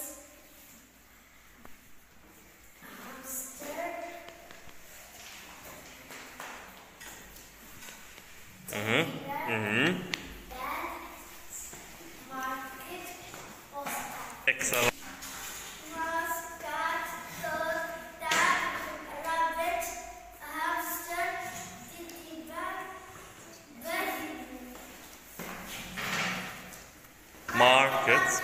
hamster. Mm-hmm. Mm-hmm. Excellent